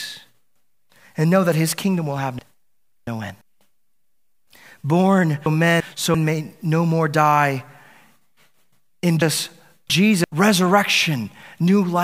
and know that his kingdom will have no end. Born so men may no more die. In Jesus' resurrection, new life